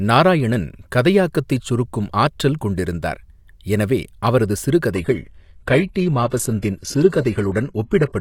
நாராயணன் கதையாக்கத்தைச் சுருக்கும் ஆற்றல் கொண்டிருந்தார், எனவே அவரது சிறுகதைகள் கய் டீ மாபஸந்தின் சிறுகதைகளுடன்